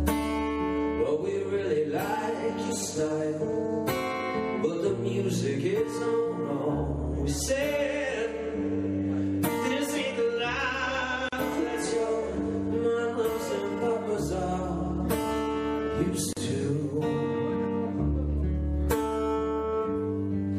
But we really like your style But the music is on on We said This ain't the life that your mamas and papas are used to